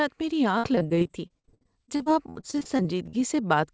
رات میری آنکھ لگ گئی تھی جب آپ مجھ سے سنجیدگی سے بات